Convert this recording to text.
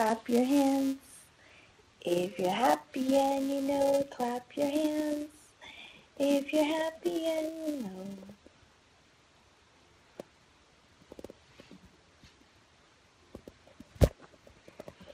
clap your hands. If you're happy and you know it, clap your hands. If you're happy and you know.